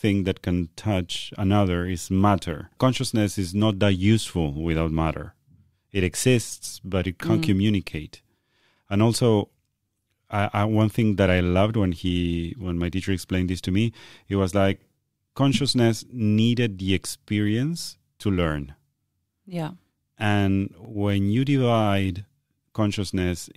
thing that can touch another is matter. Consciousness is not that useful without matter. It exists, but it can't mm. communicate. And also, I, I, one thing that I loved when he when my teacher explained this to me, it was like consciousness needed the experience to learn. Yeah. And when you divide consciousness